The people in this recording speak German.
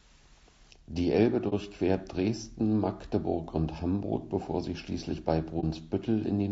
Die Elbe durchquert Dresden, Magdeburg und Hamburg, bevor sie schließlich bei Brunsbüttel in die